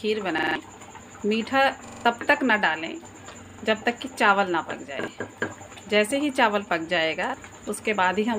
खीर बनाएं मीठा तब तक ना डालें जब तक कि चावल ना पक जाए जैसे ही चावल पक जाएगा उसके बाद ही हम